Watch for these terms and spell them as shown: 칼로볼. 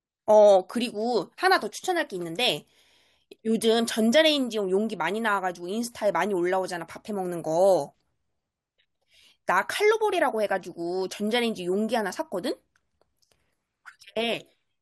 어, 그리고 하나 더 추천할 게 있는데 요즘 전자레인지용 용기 많이 나와가지고 인스타에 많이 올라오잖아. 밥해 먹는 거. 나 칼로볼이라고 해가지고 전자레인지 용기 하나 샀거든? 네.